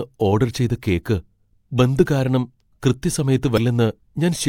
order ചെയ്ത cake bandh കാരണം കൃത്യസമയത്ത് വരില്ലെന്ന് ഞാൻ